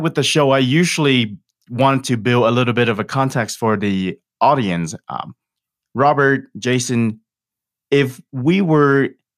with the show, I usually want to build a little bit of a context for the audience. Um, Robert, Jason, if we were